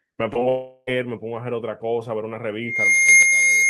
me pongo leer, me pongo a hacer otra cosa, a ver una revista, armar rompecabezas,